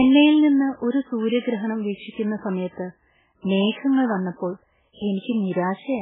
ചെന്നൈയിൽ നിന്ന് ഒരു സൂര്യഗ്രഹണം വീക്ഷിക്കുന്ന സമയത്ത് മേഘങ്ങൾ വന്നപ്പോൾ എനിക്ക് നിരാശയായി.